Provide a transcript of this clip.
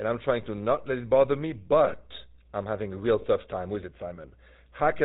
and I'm trying to not let it bother me, but I'm having a real tough time with it, Simon. How can